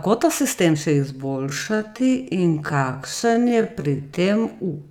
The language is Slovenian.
Kako ta sistem še izboljšati in kakšen je pri tem